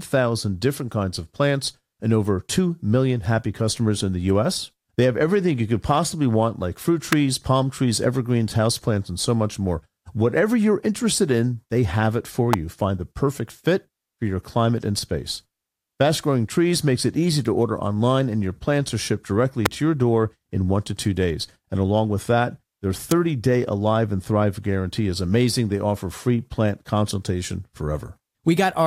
10,000 different kinds of plants and over 2 million happy customers in the U.S.? They have everything you could possibly want, like fruit trees, palm trees, evergreens, houseplants, and so much more. Whatever you're interested in, they have it for you. Find the perfect fit for your climate and space. Fast Growing Trees makes it easy to order online, and your plants are shipped directly to your door in one to two days. And along with that, their 30 day Alive and Thrive guarantee is amazing. They offer free plant consultation forever. We got